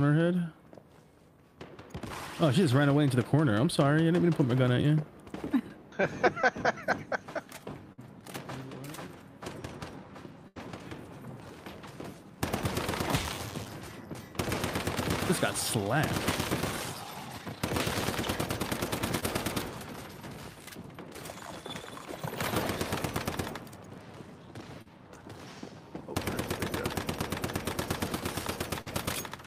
her head? Oh, she just ran away into the corner. I'm sorry. I didn't mean to put my gun at you. just got slapped.